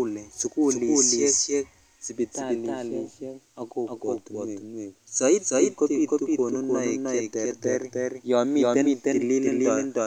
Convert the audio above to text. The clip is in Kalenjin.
sukulishek sipitalishek ak kokwotuwek soit kobitu konunok yon niten tililindo